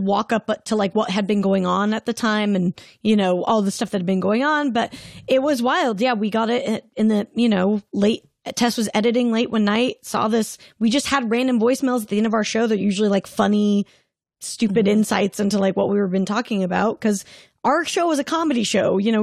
walk up to like what had been going on at the time and you know all the stuff that had been going on. But it was wild. Yeah, we got it in the you know late. Tess was editing late one night, saw this. We just had random voicemails at the end of our show. They're usually like funny stupid mm-hmm. insights into like what we were been talking about because our show is a comedy show. You know,